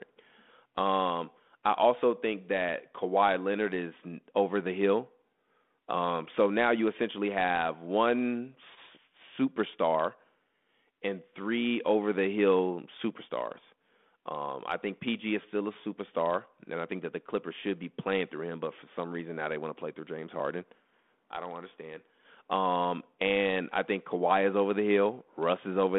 Um, I also think that Kawhi Leonard is over the hill. Um, so now you essentially have one s- superstar and three over the hill superstars. Um, I think PG is still a superstar, and I think that the Clippers should be playing through him, but for some reason now they want to play through James Harden. I don't understand. Um, and I think Kawhi is over the hill, Russ is over